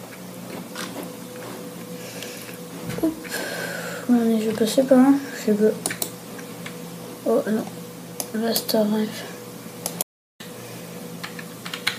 je vais passer je pas là. Je veux. Oh non. Là, y arrive.